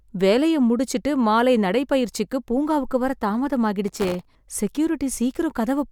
வேலைய முடிச்சுட்டு, மாலை நடைப்பயிற்சிக்கு பூங்காவுக்கு வர தாமதமாகிடுச்சே... செக்யூரிட்டி சீக்கிரம் கதவ